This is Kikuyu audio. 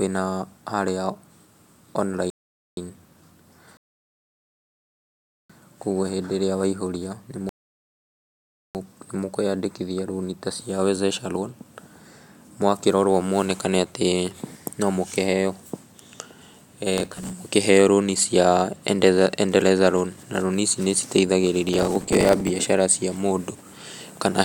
kwĩna wĩna harĩa online, koguo hĩndĩ ĩrĩa waihũria, nĩ mũkwĩyandĩkithia loan tacia Wezesha Loan, mwakĩrorwo mwonekane atĩ, nomũkĩheyo, kana mũkĩheyo loan cia Endeleza Loan, na loan ici nĩ citeithagĩrĩria gũkĩoya mbiacara cia mũndũ, kana